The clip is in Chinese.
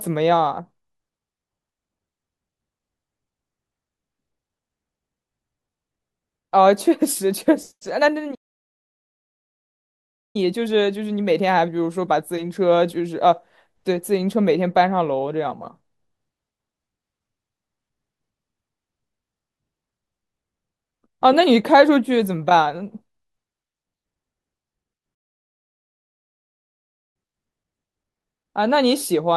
怎么样啊？啊，确实确实，那那你就是就是你每天还比如说把自行车就是啊对，自行车每天搬上楼这样吗？啊，那你开出去怎么办？啊，那你喜